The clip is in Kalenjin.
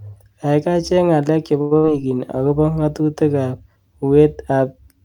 gaigai cheng' ngalek chebo wigini agopo ng'atutik ab uet ab